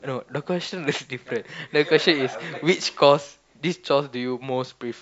I know the question is~ different the question is which chores which chores do you most prefer